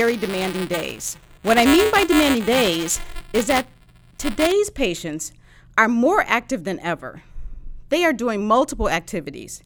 very demanding days. What I mean by demanding days is that today's patients are more active than ever. They are doing multiple activities,